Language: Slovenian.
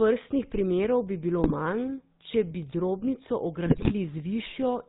Tovrstnih primerov bi bilo manj, če bi drobnico ogradili z višjo